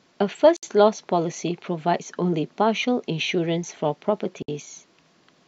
a First Loss policy provides only partial insurance for properties